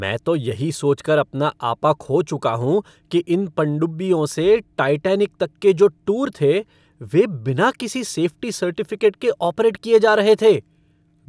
मैं तो यही सोचकर अपना आपा खो चुका हूँ कि इन पनडुब्बियों से टाइटैनिक तक के जो टूर थे वे बिना किसी सेफ़्टी सर्टिफ़िकेट के ऑपरेट किए जा रहे थे।